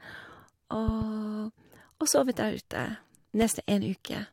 og Og sovet der ute nesten en uke.